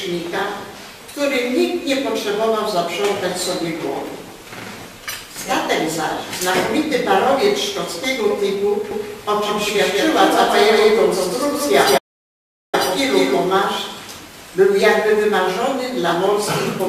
który nikt nie potrzebował zaprzątać sobie głowy. Zatem zaś znakomity barowiec szkockiego typu, o czym świadczyła cała jego konstrukcja od kilu po był jakby wymarzony dla morskich